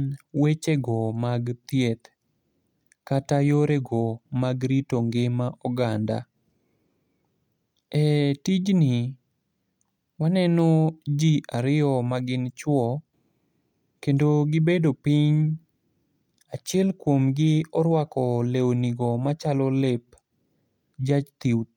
wechego mag thieth kata yorego mag rito ngima oganda. E tijni, waneno ji ariyo magin chuwo, kendo gibedo piny, achiel kuomgi orwako lewnigo machalo lep jachiw